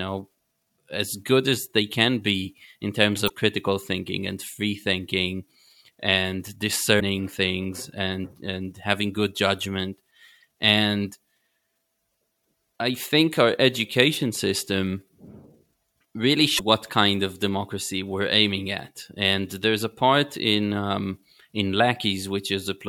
know as good as they can be in terms of critical thinking and free thinking and discerning things and and having good judgment and i think our education system really what kind of democracy we're aiming at and there's a part in um, in Laches which is a